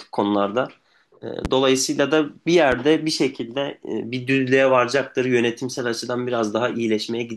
konularda. E, dolayısıyla da bir yerde bir şekilde e, bir düzlüğe varacaktır. Yönetimsel açıdan biraz daha iyileşmeye